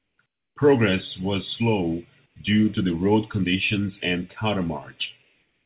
Progress was slow due to the road conditions and countermarch.